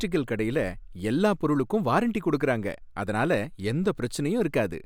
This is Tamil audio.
எலெக்டிரிகல் கடையில எல்லா பொருளுக்கும் வாரண்டி கொடுக்கறாங்க, அதனால எந்தப் பிரச்சனையும் இருக்காது.